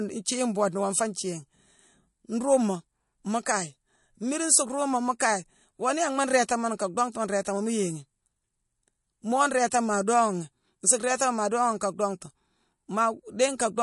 ithiigh mboodeni wongfoone nthiigh: nruumoo, mu kaye, mmiide nsuu ruumoo mu kaye, woo nii yanghma nréétamooni nka dongtuma nréétamoo mu yééghi. Moo nréétane maa doogha ghi, nsuu réétamoo maa doogha nka dhongtu, maa dhéye nka